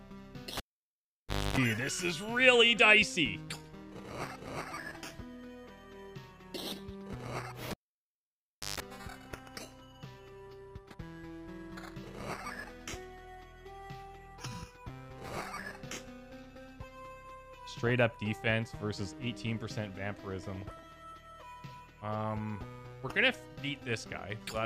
Ew, this is really dicey. straight up defense versus 18% vampirism. Um, we're gonna beat this guy, so that's